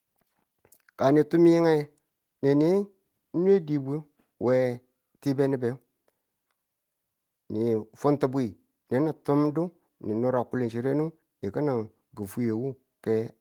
Ka ni tumi yinge neni nwe di̱bwi we tibe nubu nge, ni fun ti̱bwi ke nu tunbu ni nura kulungu chire nge ng ti ki̱ning ki̱fwiye ke